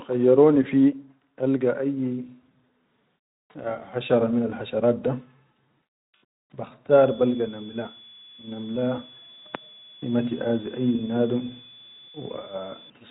khayyaroni alga fi ayyi hashara minal hasharat da, bakhtar balga namla, namla hima tiʼazi ayyi nadum wa